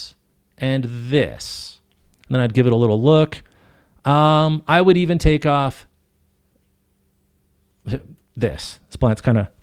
and this then I'd give it a little look. Um, I would even take off this. This plant's kind of